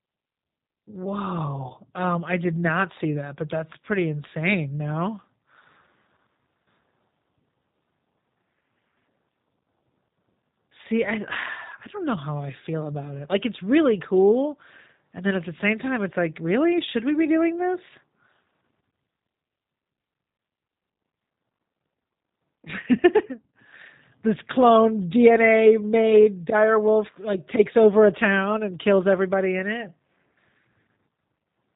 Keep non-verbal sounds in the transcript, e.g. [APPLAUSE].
Whoa. Um, I did not see that, but that's pretty insane, no? See, I [SIGHS] I don't know how I feel about it. Like it's really cool, And then at the same time, it's like, really? Should we be doing this? [LAUGHS] this clone DNA made dire wolf like takes over a town and kills everybody in it.